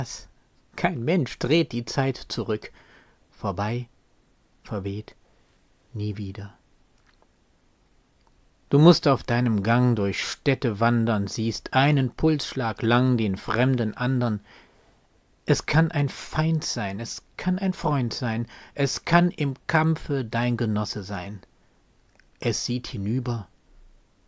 das? Kein Mensch dreht die Zeit zurück. Vorbei, verweht, nie wieder. Du musst auf deinem Gang durch Städte wandern, siehst einen Pulsschlag lang den fremden andern. Es kann ein Feind sein, es kann ein Freund sein, es kann im Kampfe dein Genosse sein. Es sieht hinüber